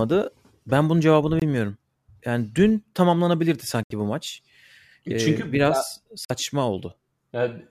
alınmadı? Ben bunun cevabını bilmiyorum. Yani dün tamamlanabilirdi sanki bu maç. E, ee, Çünkü biraz ya, saçma oldu. Ya,